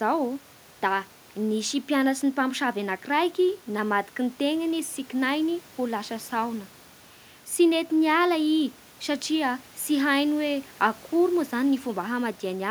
izao da nisy mpianatsy ny mpamosavy anakiraiky namadiky ny tenany tsy kinahiny ho lasa sahona Tsy nety niala i satria tsy hainy hoe akory moa zany ny fomba hamadinany